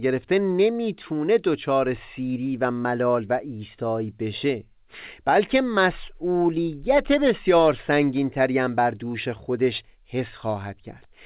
گرفته نمیتونه دچار سیری و ملال و ایستایی بشه بلکه مسئولیت بسیار سنگینتری هم بر دوش خودش حس خواهد کرد